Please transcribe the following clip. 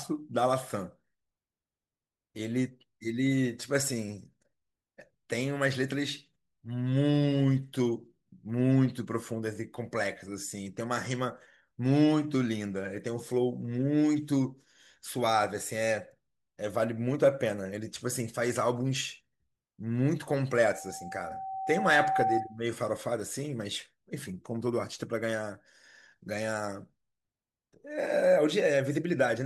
da Ele, ele, tipo assim, tem umas letras muito, muito profundas e complexas, assim. Tem uma rima muito linda. Ele tem um flow muito suave, assim. É, é- vale muito a pena. Ele, tipo assim, faz álbuns muito completos, assim, cara. Tem uma época dele meio farofada, assim, mas, enfim, como todo artista, para ganhar, ganhar é, hoje é visibilidade,